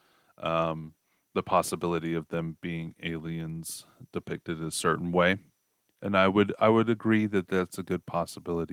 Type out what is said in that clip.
um, the possibility of them being aliens depicted a certain way, and I would I would agree that that's a good possibility